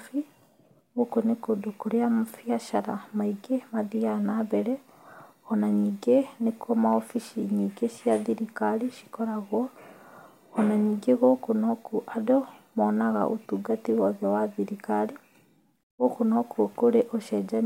Gũkũ nĩ kũndũ kũrĩa mabiacara maingĩ mathiaga na mbere. Ona ningĩ nikuo maofici nyingĩ cia thirikari cikoragwo. Ona ningĩ gũkũ nokuo andũ monaga ũtungata wothe wa thirikari. Gũkũ nokuo kũrĩ ũcenjania